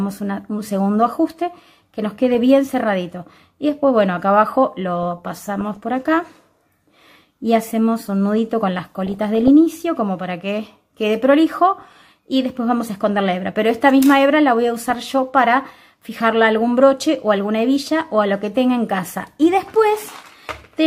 damos un segundo ajuste que nos quede bien cerradito. Y después, bueno, acá abajo lo pasamos por acá y hacemos un nudito con las colitas del inicio como para que quede prolijo y después vamos a esconder la hebra. Pero esta misma hebra la voy a usar yo para fijarla a algún broche o alguna hebilla o a lo que tenga en casa. Y después